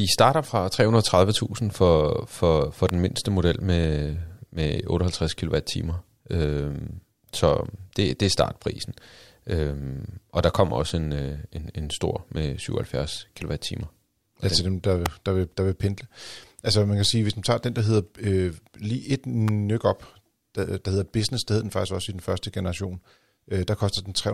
de starter fra 330.000 for, for, for den mindste model med, med 58 kWh. Øh, så det, det er startprisen. Øhm, og der kom også en, øh, en, en stor med 77 kWh. Altså dem, der, der, vil, der vil pendle. Altså man kan sige, hvis man tager den, der hedder øh, lige et nyk op, der, der hedder Business, der hed den faktisk også i den første generation, øh, der koster den